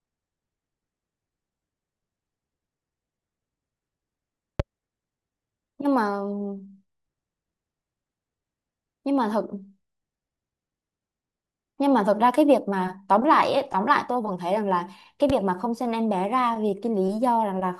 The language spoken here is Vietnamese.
nhưng mà nhưng mà thật nhưng mà thực ra cái việc mà tóm lại ấy, tóm lại tôi vẫn thấy rằng là cái việc mà không sinh em bé ra vì cái lý do rằng là